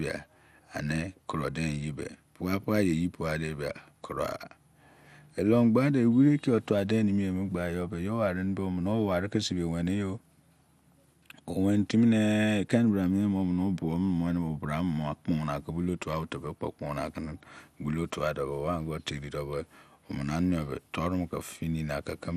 a ani kuro dein eyi be pua pu eyi pua debia kuro gha elomu gbene ewiri eki yor tua deinimiye gbanimibe yomaride bia omene amene wari kekere siae meneyi oweni timine ekeni bra miebo omene obuo mene mo obramene mo kponakene bulu botuado owamene ango keritabe omene ani yo be torumene ke dini nakene